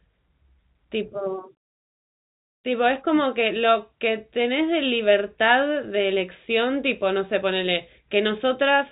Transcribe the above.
Tipo... Tipo, es como que lo que tenés de libertad de elección, tipo, no sé, ponele, que nosotras